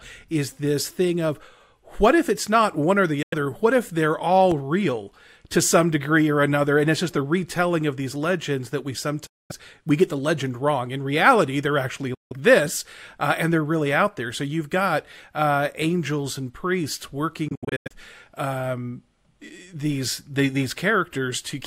is this thing of what if it's not one or the other? What if they're all real? to some degree or another and it's just the retelling of these legends that we sometimes we get the legend wrong in reality they're actually like this uh, and they're really out there so you've got uh, angels and priests working with um, these the, these characters to